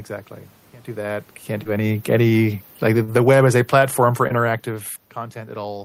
exactly. Can't do that. Can't do any any like the, the web as a platform for interactive content at all